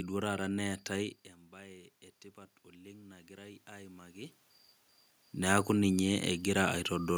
duo taata neetae ebae etipat oleng nagirae ayimaki neeku ninye egira aitodolu